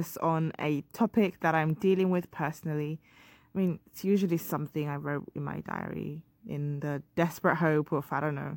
on a topic that I'm dealing with personally. I mean, it's usually something I wrote in my diary in the desperate hope of, I don't know,